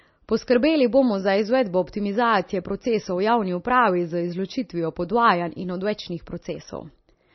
Poskrbeli bomo za izvedbo optimizacije procesov v javni upravi z izločitvijo podvajanj in odvečnih procesov.